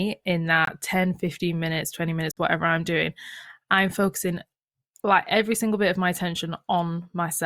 me in that 10, 15 minutes, 20 minutes, whatever I'm doing. I'm focusing like every single bit of my attention on